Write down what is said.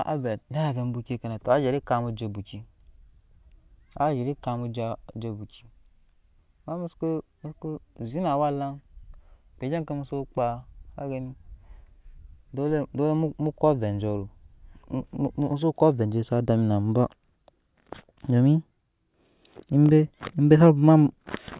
avɛɛ nada ovɛɛ ebuki amɛkmusu zet na awlaɲ kpei egya ke mu zu kpaa ka geni muko avɛɛ joo be mu so ko aveɛ aje sa dami na ko muo